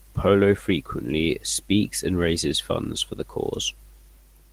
Polo frequently speaks and raises funds for the cause.